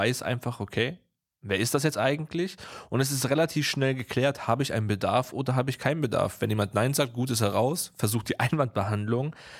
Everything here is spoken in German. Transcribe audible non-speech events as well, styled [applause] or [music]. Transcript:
weiß einfach, okay, wer ist das jetzt eigentlich? Und es ist relativ schnell geklärt, habe ich einen Bedarf oder habe ich keinen Bedarf. Wenn jemand Nein sagt, gut ist heraus, versucht die [laughs] Einwandbehandlung.